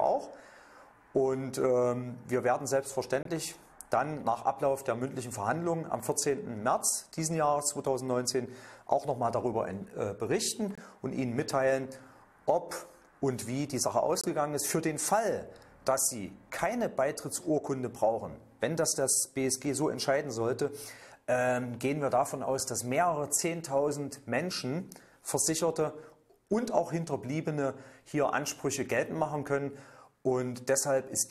auch. Und ähm, wir werden selbstverständlich dann nach Ablauf der mündlichen Verhandlungen am 14. März diesen Jahres 2019 auch nochmal darüber äh, berichten und Ihnen mitteilen, ob und wie die Sache ausgegangen ist. Für den Fall, dass Sie keine Beitrittsurkunde brauchen, wenn das das BSG so entscheiden sollte, ähm, gehen wir davon aus, dass mehrere 10.000 Menschen, Versicherte und auch Hinterbliebene hier Ansprüche geltend machen können. Und deshalb ist